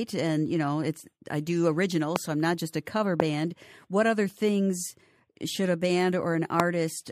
and you know, it's I do original, so I'm not just a cover band. What other things? Should a band or an artist